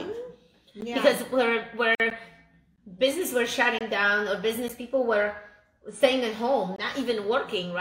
Mm-hmm. Yeah. Because we're we're business were shutting down or business people were staying at home, not even working,